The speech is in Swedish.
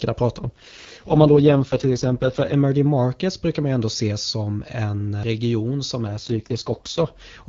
pratar om. Om man då jämför till exempel, för emerging markets brukar man ändå se som en region som är cyklisk också.